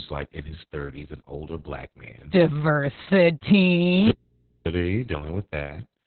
like in his 30s, an older black man. Diversity. Diversity, dealing with that